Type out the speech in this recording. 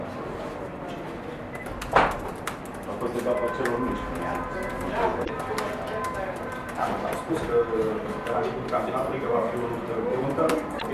A fost etapa celor mici. Am spus că uh, la începutul campionatului că va fi o luptă